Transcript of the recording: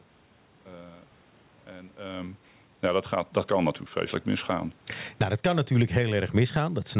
eh, En ehm, ja, dat, gaat, dat kan natuurlijk vreselijk misgaan. Nou, dat kan natuurlijk heel erg misgaan, dat